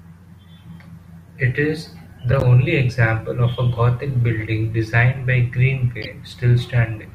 It is the only example of a gothic building designed by Greenway still standing.